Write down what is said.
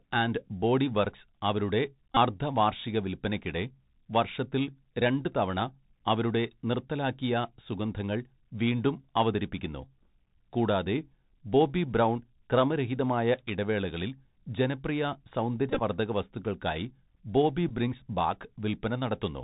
And Body Works അവരുടെ അർദ്ധ വാർഷിക വിൽപ്പനയ്ക്കിടെ വർഷത്തിൽ രണ്ട് തവണ അവരുടെ നിർത്തലാക്കിയ സുഗന്ധങ്ങൾ വീണ്ടും അവതരിപ്പിക്കുന്നു, കൂടാതെ ബോബി ബ്രൗൺ ക്രമരഹിതമായ ഇടവേളകളിൽ ജനപ്രിയ സൗന്ദര്യവർദ്ധക വസ്തുക്കൾക്കായി 'ബോബി ബ്രിംഗ്സ് ബാക്ക്' വിൽപ്പന നടത്തുന്നു.